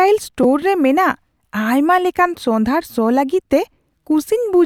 store ᱨᱮ ᱢᱮᱱᱟᱜ ᱟᱭᱢᱟ ᱞᱮᱠᱟᱱ ᱥᱚᱸᱫᱷᱟᱲ ᱥᱚ ᱞᱟᱹᱜᱤᱫᱛᱮ ᱠᱩᱥᱤᱧ ᱵᱩᱡᱷ